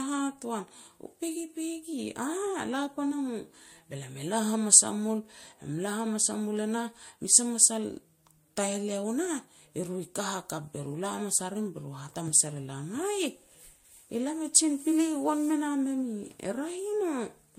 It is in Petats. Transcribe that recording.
hahatoan", u pegipegi", "Aah, io la pana mu. Be lam ela hamas a mul, la hamas a mul e nah, mes a masal taheleo nah, eru i ka hakap. Be ru la hamas a rim, be ru hat hamas er elam, "Aih, elam e jin pilai gon me nam e mi", E raeh i no,